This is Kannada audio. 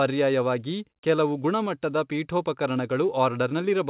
ಪರ್ಯಾಯವಾಗಿ, ಕೆಲವು ಗುಣಮಟ್ಟದ ಪೀಠೋಪಕರಣಗಳು ಆರ್ಡರ್ನಲ್ಲಿರಬಹುದು.